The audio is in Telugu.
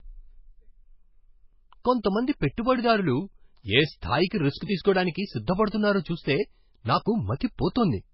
కొంతమంది పెట్టుబడిదారులు ఏ స్థాయికి రిస్క్ తీసుకోడానికి సిద్ధపడతున్నారో చూస్తే నాకు మతిపోతోంది.